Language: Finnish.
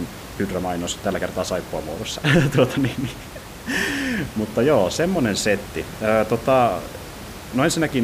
hydramainos tällä kertaa saippua muodossa. tuota, niin, niin. Mutta joo, semmonen setti. Öö, tota, No ensinnäkin,